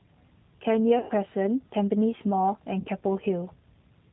Kenya Crescent Tampines Mall and Keppel Hill